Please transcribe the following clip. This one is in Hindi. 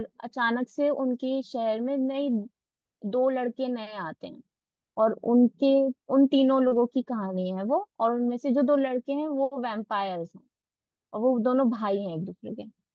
अचानक से उनके शहर में नई दो लड़के नए आते हैं और उनके उन तीनों लोगों की कहानी है वो और उनमें से जो दो लड़के हैं वो वैम्पायर्स हैं और वो दोनों भाई हैं एक दूसरे के